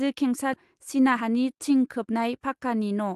खेंसालिया चीना हानि थिं खोबनाय फाक्कानि न'।